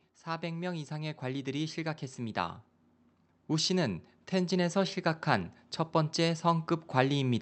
400명 이상의 관리들이 실각했습니다. 우 씨는 텐진에서 실각한 첫 번째 성급 관리입니다.